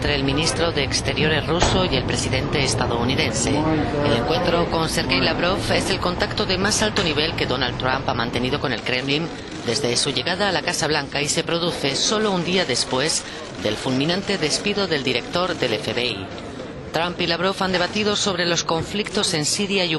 el ministro de Exteriores ruso y el presidente estadounidense. El encuentro con Sergei Lavrov es el contacto de más alto nivel que Donald Trump ha mantenido con el Kremlin desde su llegada a la Casa Blanca y se produce solo un día después del fulminante despido del director del FBI. Trump y Lavrov han debatido sobre los conflictos en Siria y